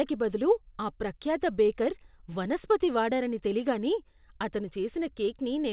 బదులు ఆ ప్రఖ్యాత బేకర్ వనస్పతి వాడారని తెలీగానే అతను చేసిన కేక్ని